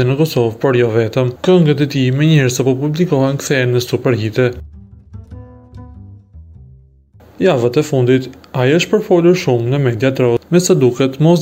dhe në Kosovë, por jo vetëm, këngët e ti me njërë sa po publikohen këthejnë në superhite. Ja, e fundit, a është përfolur shumë në mediat rozë, me së duket, Mozik